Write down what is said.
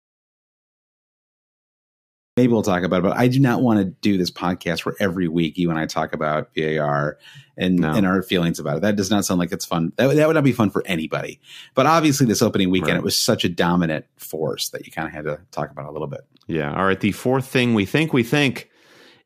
maybe we'll talk about it. But I do not want to do this podcast where every week you and I talk about VAR and no. and our feelings about it. That does not sound like it's fun. That, that would not be fun for anybody. But obviously, this opening weekend, right. it was such a dominant force that you kind of had to talk about a little bit. Yeah. All right. The fourth thing we think we think